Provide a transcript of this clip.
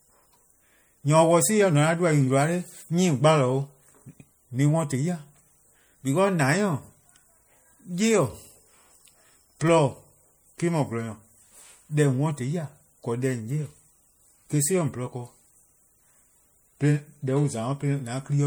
Nyor se-dih 'si 'i :on se :ao' 'duhba: yu 'on 'dba-dih :on 'gbalor 'o :on se-ih 'worn :tehn 'i. Because :dou'+-:, 'yli-:, 'dekorn: :porluh-: me-: no :gwlor-nyor. Deh :on 'ye-a :tehn 'i-: 'deh :on 'worn-a me-: 'si o :on :porluh ken-dih. 'de 'de deh on :za-a 'de an 'kpa+-a